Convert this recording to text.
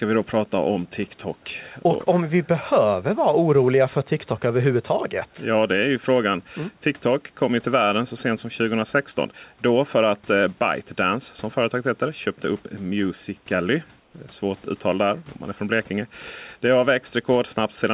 vi då prata om TikTok. Och om vi behöver vara oroliga för TikTok överhuvudtaget? Ja, det är ju frågan. Mm. TikTok kom ju till världen så sent som 2016. Då för att eh, ByteDance, som företaget heter, köpte upp Musical.ly. Svårt uttal där om man är från Blekinge. Det har växt rekordsnabbt sedan